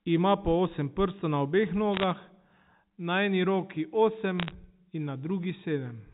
Ima po osem prstov na obeh nogah, na eni roki osem in na drugi sedem.